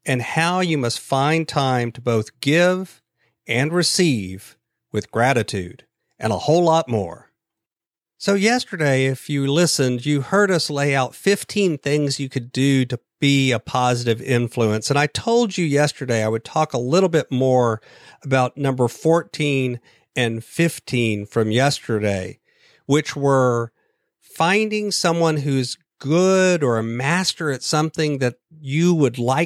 and how you must find time to both give and receive with gratitude, and a whole lot more. So, yesterday, if you listened, you heard us lay out 15 things you could do to be a positive influence. And I told you yesterday I would talk a little bit more about number 14 and 15 from yesterday, which were finding someone who's good or a master at something that you would like